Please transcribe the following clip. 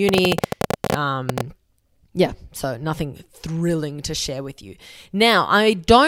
uni. Um, yeah, so nothing thrilling to share with you. Now, I don't